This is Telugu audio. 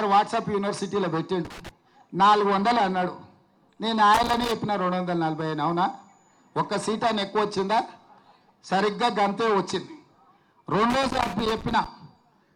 వాట్సాప్ యూనివర్సిటీలో పెట్టిండు నాలుగు వందలు అన్నాడు నేను ఆయనలోనే చెప్పిన రెండు వందల నలభై అని అవునా ఒక్క సీట్ అని ఎక్కువ వచ్చిందా సరిగ్గా గంతే వచ్చింది రెండోసారి అప్పి చెప్పిన